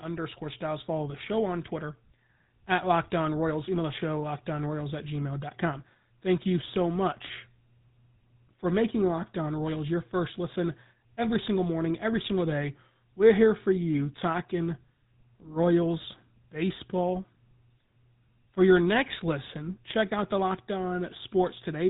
underscore Styles. Follow the show on Twitter at Locked On Royals. Email the show, lockdownroyals at gmail.com. Thank you so much for making Locked On Royals your first listen every single morning, every single day. We're here for you talking Royals, baseball, for your next listen, check out the Locked On Sports Today